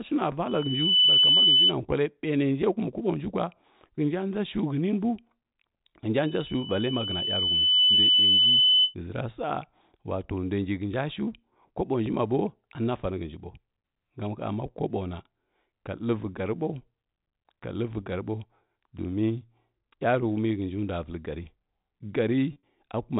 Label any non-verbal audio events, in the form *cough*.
shena valahənjiu barka maghənsi na kuala ɓei nenja kumi koɓonji kwa hənjainʒa shu həninmbu *hesitation* hənjanʒa shu bale mə kla yaruhumi ndue ɓainji ghəzi rasa wato nduengi hənsashu kobonja mɓa be a nasare hənji ɓau ngan hə mu koɓona ka ləvi gəri ɓau ka ləvi gəri ɓau domin yaruhumi ghənji ndua vəli gəri, gəri a kumani